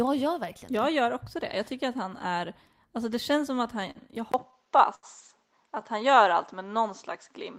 jag gör verkligen det. Jag gör också det. Jag tycker att han är, alltså det känns som att han, jag hoppas att han gör allt med någon slags glimt ändå.